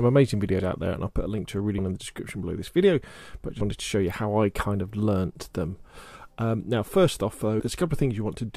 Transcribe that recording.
some amazing videos out there and I'll put a link to a really one in the description below this video, but just wanted to show you how I kind of learnt them. Um, now first off though, there's a couple of things you want to